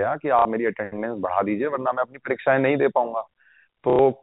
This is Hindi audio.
गया कि मेरी अटेंडेंस बढ़ा दीजिए वरना मैं अपनी परीक्षाएं नहीं दे पाऊंगा तो